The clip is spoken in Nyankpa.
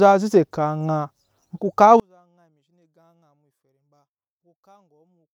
o ze eze ekap aŋa, mu kap ovuza aŋa emmi xse gan aŋa mu eferem be mu kap don mu